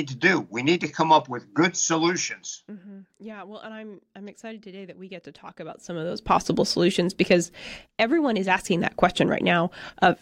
to do. We need to come up with good solutions. Mm-hmm. Yeah, well, and I'm I'm excited today that we get to talk about some of those possible solutions because everyone is asking that question right now of